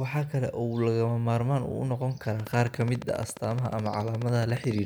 waxa kale oo uu lagama maarmaan u noqon karaa qaar ka mid ah astamaha ama calaamadaha la xidhiidha